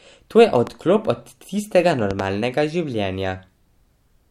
To je odklop od tistega normalnega življenja.